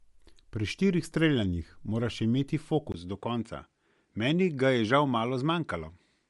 Pri štirih streljanjih moraš imeti fokus do konca, meni ga je žal malo zmanjkalo.